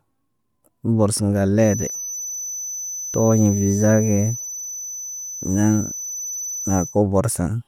borsə ŋgal leede. Tooɲi viza ge, naŋg nar ka borsan,